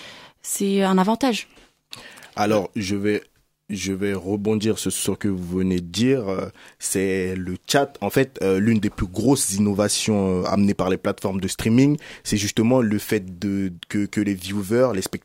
C'est un avantage. Alors je vais je vais rebondir sur ce que vous venez de dire. Euh, c'est le chat. En fait, euh, l'une des plus grosses innovations euh, amenées par les plateformes de streaming, c'est justement le fait que, que les viewers, les